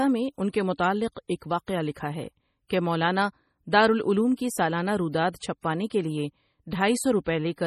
میں ان کے متعلق ایک واقعہ لکھاہے کہ مولانا دار العلوم کی سالانہ روداد چھَپوانے کے لیے ڈھائی سو روپئے لے